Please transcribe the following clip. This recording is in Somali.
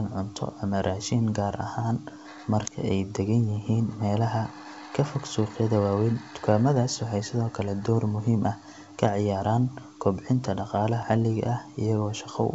cunto ama raashin gaar ahaan marka ay degan yihiin meelaha ka fog suuqyada waaweyn tukamadaas waxay sidoo kale door muhiim ah ka ciyaaraan kobcinta dhaqaalaha maxalliga ah iyagoo shaqo